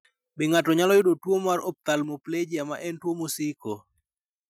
Be ng'ato nyalo yudo tuwo mar ophthalmoplegia ma en tuwo mosiko?